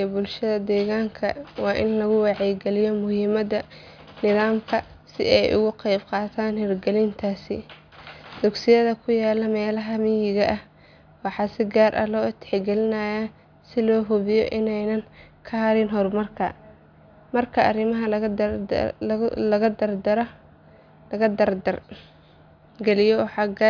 bulshada deegaanka waa in lagu wacyigeliyaa muhiimadda nidaamkan si ay uga qayb qaataan hirgelintiisa. Dugsiyada ku yaalla meelaha miyiga ah waxaa si gaar ah loo tixgelinayaa si loo hubiyo in aanay ka harin horumarka. Marka arrimahan la dardar geliyo waxaa la gaari